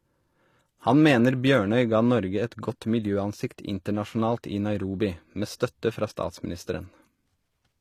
Han mener Bjørnøy ga Norge et godt miljøansikt internasjonalt i Nairobi , med støtte fra statsministeren.